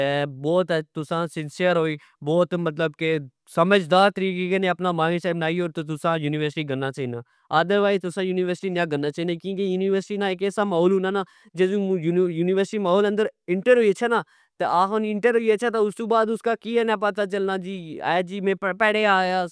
تہ تساں سنسئر ہوئی بوت مطلب کہ سمجدار طریقے کی اپنا مائنڈ سیٹ بنائی تساں یونیورسٹی گنا چائی نا ادا روئز تسایونیورسٹی نی گنا چائی نا کیا کہ یونیورسٹی نا اک ایسا ماحول ہونا نا جدو یونیورسٹی ماحول اندا اینٹر ہوئی گچھہ نا تہ اس تو بعد اسکا کیا نا پتا چلنا ,جی اہہ میں پڑے آیاس